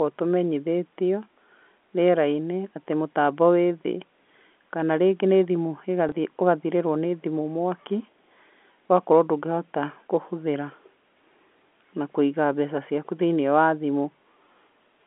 tũmenyithĩtio, rĩera-inĩ, atĩ mũtambo wĩ thĩ. Kana rĩngĩ nĩ ũgathirĩrwo nĩ thimũ mwaki, ũgakorwo ndũngĩhota kũhũthĩra na kũiga mbeca ciaku thĩinĩ wa thimũ.